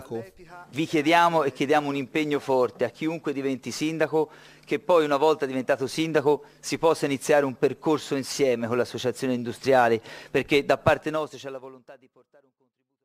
Vi chiediamo e chiediamo un impegno forte a chiunque diventi sindaco che poi una volta diventato sindaco si possa iniziare un percorso insieme con l'associazione industriale perché da parte nostra c'è la volontà di portare un contributo